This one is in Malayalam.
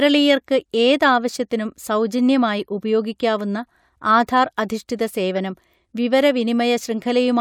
കേരളീയർക്ക് ഏതാവശ്യത്തിനും സൗജന്യമായി ഉപയോഗിക്കാവുന്ന ആധാർ അധിഷ്ഠിത സേവനം വിവര വിനിമയ ശൃംഖലയുമായി